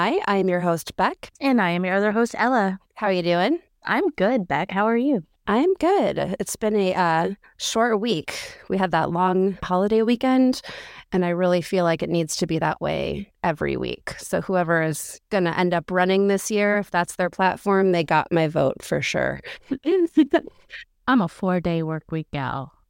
I am your host, Beck. And I am your other host, Ella. How are you doing? I'm good, Beck. How are you? I'm good. It's been a uh, short week. We had that long holiday weekend, and I really feel like it needs to be that way every week. So, whoever is going to end up running this year, if that's their platform, they got my vote for sure. I'm a four day work week gal.